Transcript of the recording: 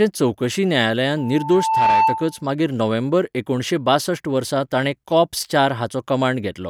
चवकशी न्यायालयांत निर्दोश थारायतकच मागीर नोव्हेंबर एकुणशे बाशस्ट वर्सा ताणें कॉर्प्स चार हाचो कमांड घेतलो.